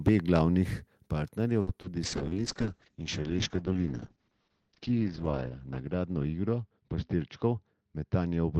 obeh glavnih partnerjev tudi Savinjska in Šaleška dolina, ki izvaja nagradno igro pastirčkov metanja